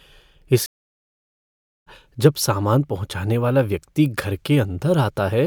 इसलिए जब सामान पहुंचाने वाला व्यक्ति घर के अंदर आता है